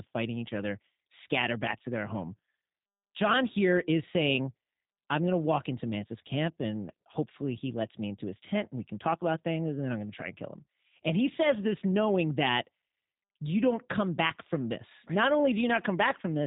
fighting each other, scatter back to their home. Jon here is saying, I'm going to walk into Mance's camp and hopefully he lets me into his tent and we can talk about things and then I'm going to try and kill him. And he says this knowing that you don't come back from this. Right. Not only do you not come back from